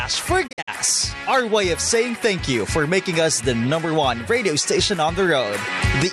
for gas. Our way of saying thank you for making us the number one radio station on the road. The